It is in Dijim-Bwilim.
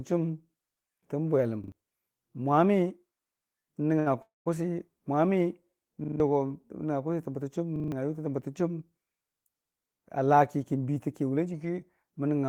chʊmtən bweləm, mwami n'nəngnga kʊsi, mwanii mən yogo mən nəngnga kʊsi tən bətəm chʊwom mən nəngnga yʊta tən bətəm chʊm alaa ki kə biitə ki n'wʊlaijiiki mən nəngnga